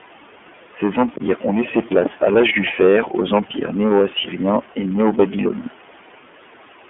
Ces empires ont laissé place à l'Âge du Fer aux empires néo-assyrien et néo-babylonien.